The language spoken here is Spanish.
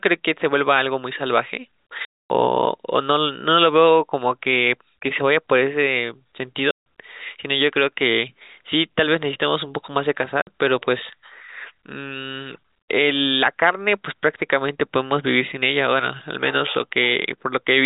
creo que se vuelva algo muy salvaje. o, o no, no lo veo como que, que se vaya por ese sentido, sino yo creo que sí, tal vez necesitamos un poco más de cazar, pero pues mm, el- la carne pues prácticamente podemos vivir sin ella, bueno, al menos lo que, por lo que he